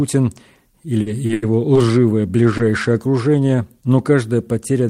Путин, или его лживое ближайшее окружение, но каждая потеря